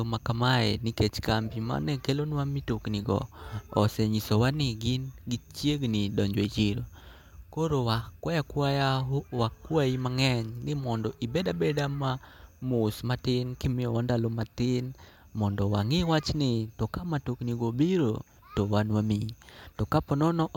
ma kamae nikech kambi mane kelonwa mitoknigo osenyisowa ni gin gichiegni donjo e chiro. Koro wakwaya kwaya, wakwayi mang'eny ni mondo ibed abeda ma mos matin kimiyowa ndalo matin mondo wang'i wachni to ka matokni go obiro to wan wamiyi. To ka po nono